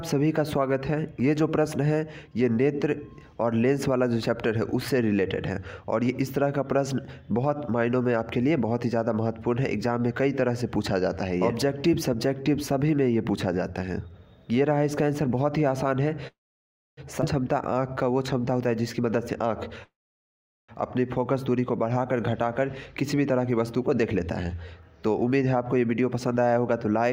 सभी का स्वागत है ये जो प्रश्न है ये नेत्र और लेंस वाला जो चैप्टर है उससे रिलेटेड है और ये इस तरह का प्रश्न बहुत मायनों में आपके लिए बहुत ही ज़्यादा महत्वपूर्ण है एग्जाम में कई तरह से पूछा जाता है ऑब्जेक्टिव सब्जेक्टिव सभी में ये पूछा जाता है ये रहा इसका आंसर बहुत ही आसान है क्षमता आँख का वो क्षमता होता है जिसकी मदद से आँख अपनी फोकस दूरी को बढ़ाकर घटाकर किसी भी तरह की वस्तु को देख लेता है तो उम्मीद है आपको ये वीडियो पसंद आया होगा तो लाइक